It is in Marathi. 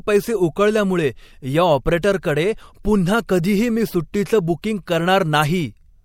पैसे उकळल्यामुळे या ऑपरेटरकडे पुन्हा कधीही मी सुट्टीचं बुकिंग करणार नाही.